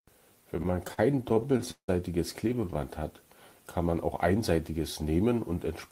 Wenn man kein doppelseitiges Klebeband hat, kann man auch einseitiges nehmen und